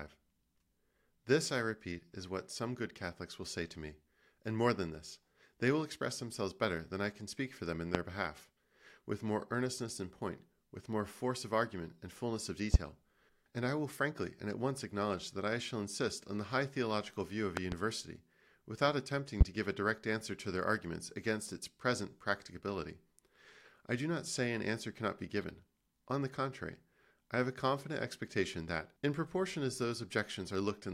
This, I repeat, is what some good Catholics will say to me, and more than this, they will express themselves better than I can speak for them in their behalf, with more earnestness and point, with more force of argument and fullness of detail. And I will frankly and at once acknowledge that I shall insist on the high theological view of a university, without attempting to give a direct answer to their arguments against its present practicability. I do not say an answer cannot be given. On the contrary, I have a confident expectation that, in proportion as those objections are looked in